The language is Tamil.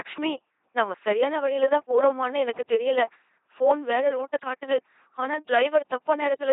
லக்ஷ்மி, நம்ம சரியான வழியில தான் போறோமானு எனக்கு தெரியல. ஃபோன் வேற ரூட்ட காட்டுது ஆனா டிரைவர் தப்பான இடத்துல